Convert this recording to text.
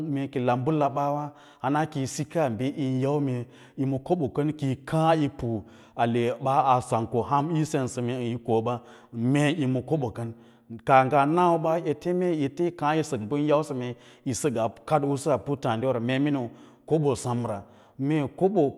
lab bə laba hana ki ye’ sikas bi yin yau mee yi ma kobo kən kiya kaay yi pu’u ale aa koa han yin sensə mee yi ko ba, mee yima kobo kən. Kaa ngaa nawa ɓa ete yi kaã yi sək ɓə yin yausə mee yi səkaa a kadooꞌusu a puttǎǎdiwara mee miniu koɓa semra mee koɓo